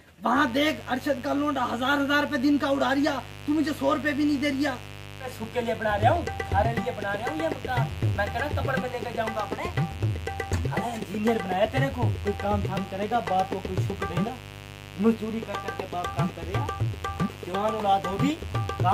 वहाँ देख अरशद का लोडा हजार हजार रूपए दिन का उड़ा रिया तू मुझे सौ रुपए भी नहीं दे रिया मैं सुख के लिए बना रहा हूँ थारे लिए बना रहा हूँ ये मकान मैं कह कपड़े में लेकर जाऊंगा अपने अरे इंजीनियर बनाया तेरे को कोई काम शाम करेगा बाप को कोई सुख देगा मजदूरी कर करके बाप काम करेगा जवान औलाद होगी काम